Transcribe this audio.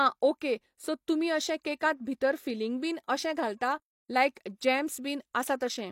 आं okay so तुमी अशें कॅकांत भितर फिलींग बीन अशें घालता लायक जॅम्स बीन आसा तशें